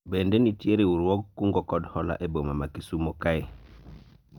bende nitie riwruog kungo kod hola e boma ma Kisumo kae?